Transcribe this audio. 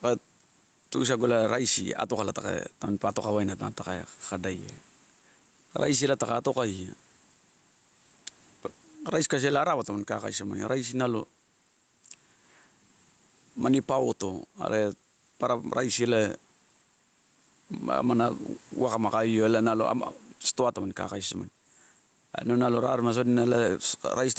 taka tuisagu, ela raisi atoka la taka, tampa atoka waina taka kadaia. Raisi ela taka atokaia, raisi ela kasi arawa taun kakaisi samani, raisi nalo mani paoto, are papara raisi ela amana uwaka maka io ela nalo 'ama' stoai tamani kakaisi samani. Are inau nalo rarema sodina ela raisi